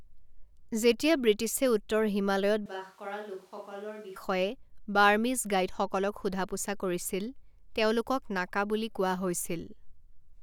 যেতিয়া ব্ৰিটিছে উত্তৰ হিমালয়ত বাস কৰা লোকসকলৰ বিষয়ে বাৰ্মিজ গাইডসকলক সোধা পোছা কৰিছিল তেওঁলোকক নাকা বুলি কোৱা হৈছিল।